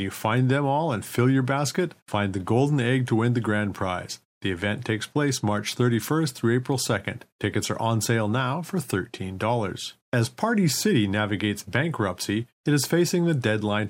you find them all and fill your basket? Find the golden egg to win the grand prize. The event takes place March 31st through April 2nd. Tickets are on sale now for $13. As Party City navigates bankruptcy, it is facing the deadline